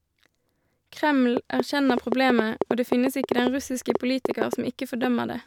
Kreml erkjenner problemet, og det finnes ikke den russiske politiker som ikke fordømmer det.